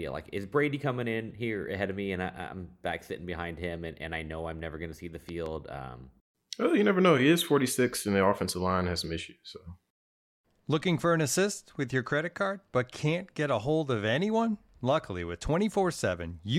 Like, is Brady coming in here ahead of me, and I, am back sitting behind him, and, and I know I'm never going to see the field. Um, well, you never know. He is 46, and the offensive line has some issues. So, looking for an assist with your credit card, but can't get a hold of anyone? Luckily, with 24 7